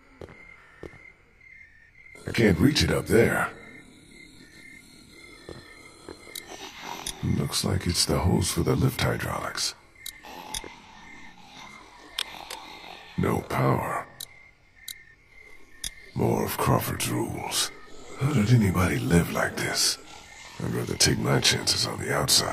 I can't reach it up there. Looks like it's the hose for the lift hydraulics. No power. More of Crawford's rules. How did anybody live like this? I'd rather take my chances on the outside.